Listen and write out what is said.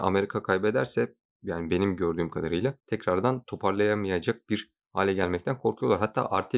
Amerika kaybederse yani benim gördüğüm kadarıyla tekrardan toparlayamayacak bir hale gelmekten korkuyorlar. Hatta Artemis'in